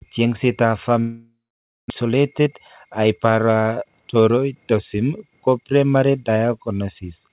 Chengseet ab isolated hyperparatyroidism ko primary diagnosis